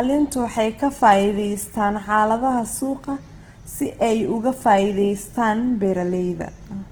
Dillaaliintu waxay ka faa'iidaystaan ??xaaladaha suuqa si ay uga faa'iidaystaan ??beeralayda.